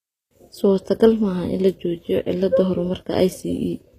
Suurtagal ma aha in la joojiyo cilada horumarka ICE .